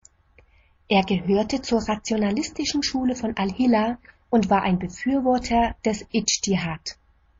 Er gehörte zur rationalistischen Schule von al-Hilla und war ein Befürworter des Idschtihād.